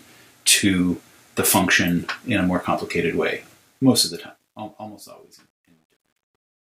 to the function in a more complicated way most of the time, almost always in, in differential equations.